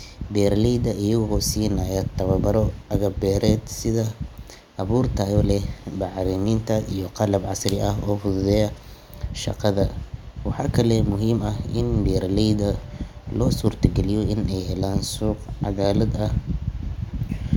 beeraleyda iyagoo siinaya tababaro, agab beereed sida abuur tayo leh, bacriminta, iyo qalab casri ah oo fududeeya shaqada. Waxaa kaloo muhiim ah in beeraleyda loo suurtogeliyo inay helaan suuq cadaalad ah